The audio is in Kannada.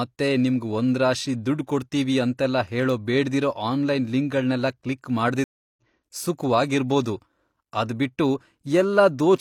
ಮತ್ತೆ ನಿಮ್ಗ್ ಒಂದ್ರಾಶಿ ದುಡ್ಡ್ ಕೊಡ್ತೀವಿ ಅಂತೆಲ್ಲ ಹೇಳೋ ಬೇಡ್ದಿರೋ ಆನ್ಲೈನ್ ಲಿಂಕ್ಗಳ್ನೆಲ್ಲ ಕ್ಲಿಕ್ ಮಾಡ್ದಿದ್ರೆ ಸುಖವಾಗ್ ಇರ್ಬೋದು. ಅದ್ಬಿಟ್ಟು ಎಲ್ಲ